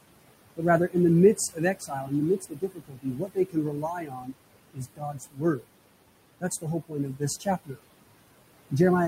but rather in the midst of exile, in the midst of difficulty, what they can rely on is God's word. That's the whole point of this chapter. And Jeremiah,